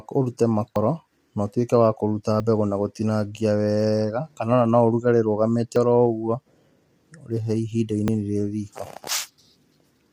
ũrute makoro na ũtuĩke wa kũruta mbegũ na gũtinangia wega kana ona no ũruge rĩrũgamĩte o ũguo, ũrĩhe ihinda inini rĩ riko.